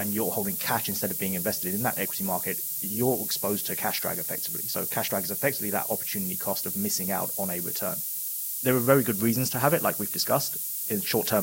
and you're holding cash instead of being invested in that equity market, you're exposed to cash drag effectively. So cash drag is effectively that opportunity cost of missing out on a return. There are very good reasons to have it, like we've discussed. In short-term